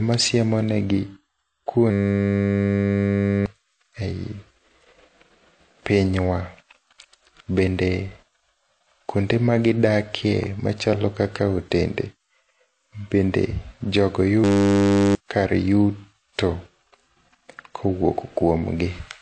masiemonegi kuonde e i pinywa. Bende kuonde ma gidakie machalo kaka otende bende jogo yudo kar yuto kowuok kuomgi.